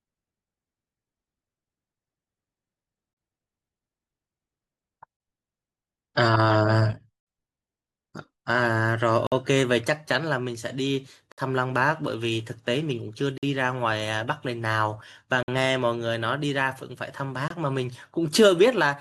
À. À rồi ok vậy chắc chắn là mình sẽ đi thăm Lăng Bác bởi vì thực tế mình cũng chưa đi ra ngoài à, Bắc lần nào và nghe mọi người nói đi ra cũng phải thăm Bác mà mình cũng chưa biết là